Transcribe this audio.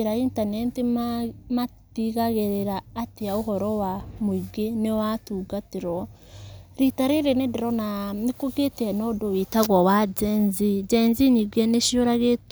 intaneti na na tigagĩrĩra atĩ ũhoro wa mũingĩ nĩwatungatwo, rita rĩrĩ nĩndĩrona nĩkũrĩ na ũndũ wĩtagwo wa GenZ. GenZ nyingĩ nĩciũragĩtwo